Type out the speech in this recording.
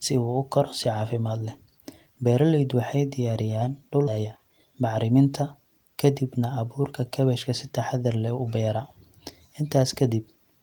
si uu u koro si caafimaad leh. Beeraleydu waxay diyaariyaan dhulka qodaya, bacriminta, kadibna abuurka kaabashka si taxadar leh u beera. Intaas kadib,